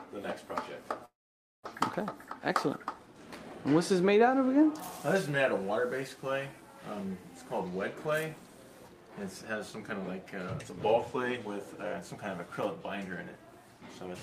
the next project. Okay, excellent. And what's this made out of again? Uh, this is made out of water-based clay. Um, it's called WED clay. It has some kind of like, uh, it's a ball clay with uh, some kind of acrylic binder in it. So